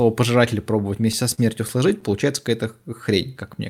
слово «пожиратель» пробовать вместе со смертью сложить, получается какая-то хрень, как мне